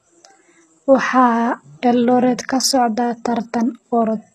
waxaa eldoret ka socda tartan orod